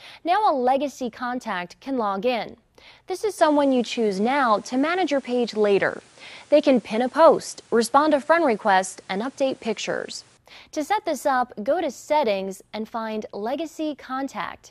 Now a legacy contact can log in. This is someone you choose now to manage your page later. They can pin a post, respond to friend requests, and update pictures. To set this up, go to Settings and find Legacy Contact.